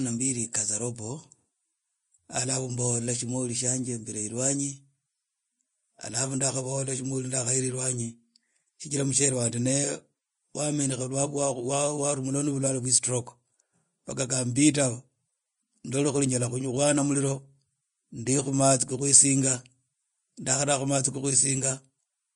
na mbiri kasorobo mbohola shimoli shyanje mbilairwanyi alafu ndakhabohola shimori shyanje mbila irwanyi shijira mshiere wan di naye wamenya, warumulwa no bulwale bwa stroke baga khabida ndole khuli nyalakhubwana muliro ndekhu matsi kho khwisinga, nda kahrakhu matsi kho khiwisinga